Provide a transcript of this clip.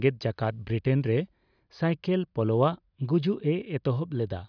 ᱡᱮᱜᱮᱫ ᱡᱟᱠᱟᱛ ᱵᱨᱤᱴᱮᱱ ᱨᱮ ᱥᱟᱭᱠᱮᱹᱞ ᱯᱳᱞᱳᱣᱟᱜ ᱜᱩᱡᱩᱜᱼᱮ ᱮᱛᱚᱦᱚᱵ ᱞᱮᱫᱟ ᱾